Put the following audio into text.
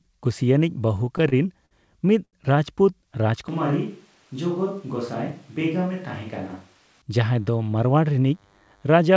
ᱠᱩᱥᱤᱭᱟᱱᱤᱡ ᱵᱟᱹᱦᱩ ᱠᱚᱨᱤᱱ ᱢᱤᱫ ᱨᱟᱡᱽᱯᱩᱛ ᱨᱟᱡᱽᱠᱩᱢᱟᱨᱤ ᱡᱚᱜᱚᱛ ᱜᱳᱸᱥᱟᱭ ᱵᱮᱜᱚᱢᱮ ᱛᱟᱸᱦᱮ ᱠᱟᱱᱟ, ᱡᱟᱦᱟᱸᱭ ᱫᱚ ᱢᱟᱨᱣᱟᱲ ᱨᱤᱱᱤᱡ ᱨᱟᱡᱟ